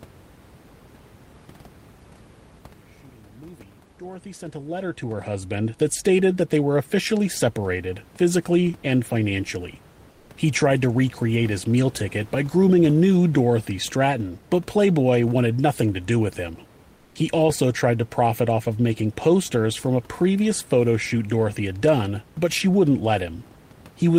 go anywhere. After going back to New York to finish shooting the movie, Dorothy sent a letter to her husband that stated that they were officially separated, physically and financially. He tried to recreate his meal ticket by grooming a new Dorothy Stratten, but Playboy wanted nothing to do with him. He also tried to profit off of making posters from a previous photo shoot Dorothy had done, but she wouldn't let him. He was